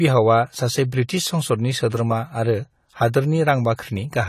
बिहावा सासे ब्रिटिश संसदनि सोद्रोमा आरो हादोरनि रां बाख्रिनि